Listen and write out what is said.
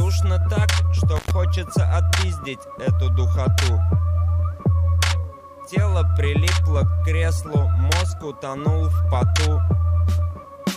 Душно так, что хочется отпиздить эту духоту Тело прилипло к креслу, мозг утонул в поту